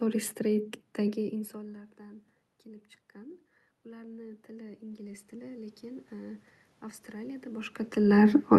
streetdagi insonlardan kelib chiqqan. Ularni tili ingliz tili lekin avstraliyada boshqa tillar